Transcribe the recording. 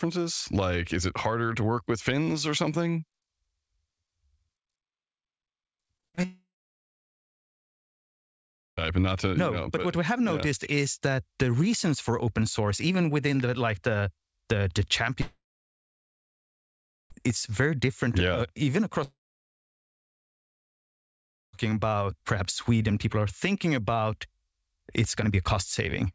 differences? Like, is it harder to work with Finns or something? I, stereotype and not to no, you know, but, but, what we have noticed yeah. is that the reasons for open source, even within the like the the, the champions it's very different, yeah. uh, even across talking about perhaps Sweden, people are thinking about it's going to be a cost saving.